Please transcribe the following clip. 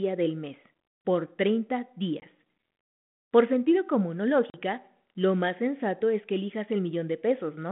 día del mes, por 30 días. Por sentido común o lógica, lo más sensato es que elijas el millón de pesos, ¿no?